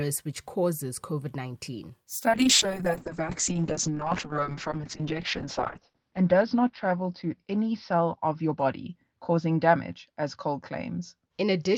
which causes COVID 19. Studies show that the vaccine does not roam from its injection site and does not travel to any cell of your body, causing damage, as Cole claims. In addition